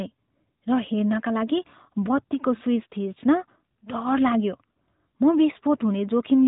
र हेर्नका लागि बत्तीको स्विच थिच्न डर लाग्यो। म विस्फोट हुने जोखिम